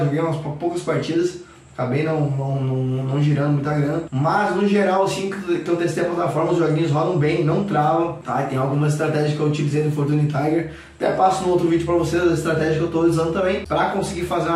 joguei umas poucas partidas acabei não, não, não, não, girando muita grana. Mas no geral, assim, que eu testei é a plataforma, os joguinhos rodam bem, não travam, tá? tem algumas estratégias que eu utilizei no Fortune Tiger. Até passo no outro vídeo para vocês as estratégias que eu estou usando também para conseguir fazer uma